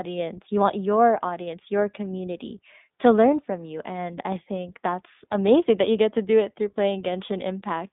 audience, you want your audience, your community to learn from you. And I think that's amazing that you get to do it through playing Genshin Impact.